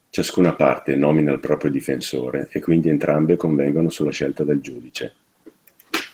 Ciascuna parte nomina il proprio difensore e quindi entrambe convengono sulla scelta del giudice.